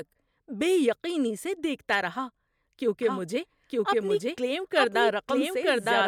تک بے یقینی سے دیکھتا رہا کیونکہ مجھے اپنی کلیم کردہ رقم سے زیادہ